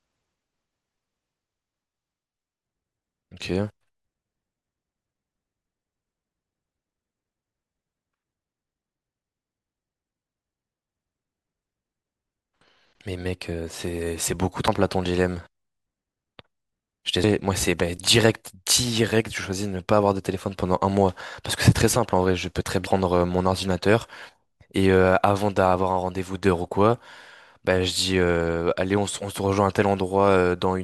Ok. Mais mec, euh, c'est c'est beaucoup trop simple à ton dilemme. Je suis désolé, moi c'est ben, direct, direct, je choisis de ne pas avoir de téléphone pendant un mois. Parce que c'est très simple en vrai, je peux très bien prendre euh, mon ordinateur et euh, avant d'avoir un rendez-vous d'heure ou quoi, ben, je dis euh, allez on, se on se rejoint à tel endroit euh, dans une